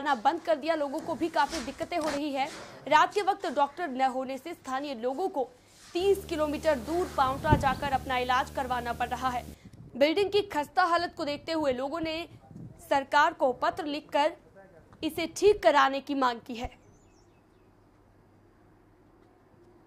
आना बंद कर दिया लोगों को भी काफ़ी दिक्कतें हो रही है रात के वक्त डॉक्टर न होने से स्थानीय लोगों को 30 किलोमीटर दूर पाउटा जाकर अपना इलाज करवाना पड़ रहा है बिल्डिंग की खस्ता हालत को देखते हुए लोगों ने सरकार को पत्र लिखकर इसे ठीक कराने की मांग की है